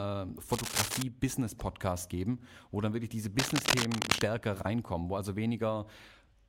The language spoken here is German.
äh, Fotografie-Business-Podcast geben, wo dann wirklich diese Business-Themen stärker reinkommen, wo also weniger